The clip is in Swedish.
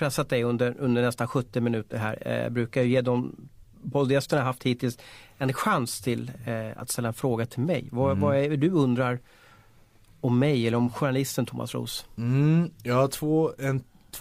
pressat dig under, under nästan 70 minuter här. Eh, brukar ge de jag haft hittills en chans till eh, att ställa en fråga till mig. Vad, mm. vad är det du undrar om mig eller om journalisten Thomas Roos? Mm, jag har två, en